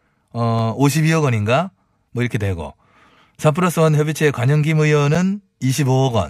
어 52억 원인가 뭐 이렇게 되고 4 플러스 1 협의체 관영김 의원은 25억 원.